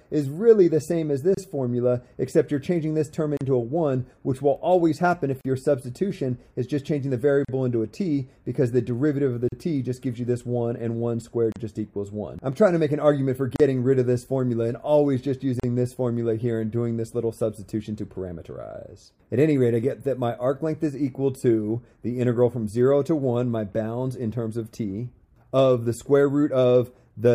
is really the same as this formula, except you're changing this term into a 1, which will always happen if your substitution is just changing the variable into a t, because the derivative of the t just gives you this 1, and 1 squared just equals 1. I'm trying to make an argument for getting rid of this formula and always just using this formula here and doing this little substitution to parameterize. At any rate, I get that my arc length is equal to the integral from from 0 to 1 my bounds in terms of t of the square root of the